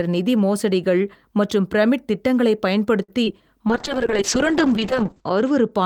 நிதி மோசடிகள் மற்றும் பிரமிட் திட்டங்களைப் பயன்படுத்தி மற்றவர்களை சுரண்டும் விதம் அருவருப்பானது.